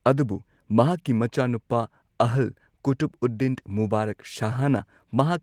ꯑꯗꯨꯕꯨ ꯃꯍꯥꯛꯀꯤ ꯃꯆꯥꯅꯨꯄꯥ ꯑꯍꯜ ꯀꯨꯇꯨꯕꯎꯗꯗꯤꯟ ꯃꯨꯕꯥꯔꯛ ꯁꯍꯥꯍ ꯃꯍꯥꯛ